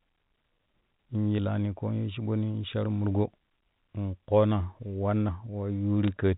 in ye laani koom ye shiɓoni shar murgo in ƙoona in wanna in wa yuuru ƙaa